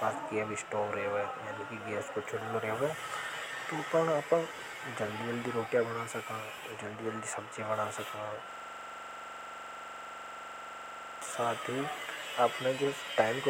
पास यह भी स्टोंड रहिए हैं यह जो रहता है तो पर जनदी या भी रोका बना सका जल्दी या जल्दी सबचे। साथ साथ ही आपने जिस टाइम